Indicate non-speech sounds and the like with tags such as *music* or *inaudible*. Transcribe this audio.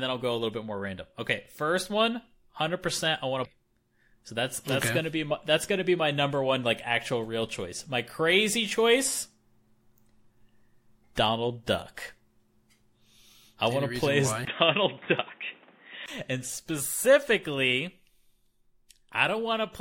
then I'll go a little bit more random. Okay, first one, hundred percent. I want So that's that's okay. gonna be my, that's gonna be my number one like actual real choice. My crazy choice, Donald Duck. I want to play why? as *laughs* Donald Duck, and specifically, I don't want to